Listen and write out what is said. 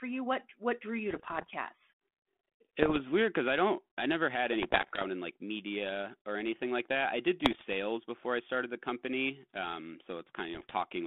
you what what drew you to podcasts it was weird because I don't, I never had any background in like media or anything like that. I did do sales before I started the company. Um, so it's kind of, you know, talking